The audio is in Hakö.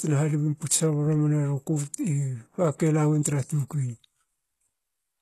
tena halivim puts tromna ba ke lawen tra tukui.